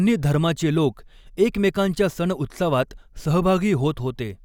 धर्माचे लोक एकमेकांच्या सणउत्सवात सहभागी होत होते.